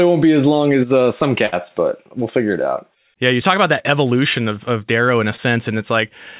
it won't be as long as uh, some cats but we'll figure it out yeah you talk about that evolution of, of darrow in a sense and it's like